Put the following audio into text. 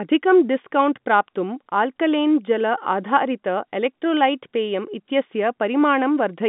अधिकं डिस्कौण्ट् प्राप्तुं आल्कलेन् जल आधारित एलेक्ट्रोलैट् पेयम् इत्यस्य परिमाणं वर्धय।